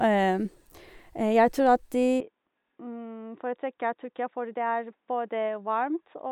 Jeg tror at de foretrekker Tyrkia for det er både varmt og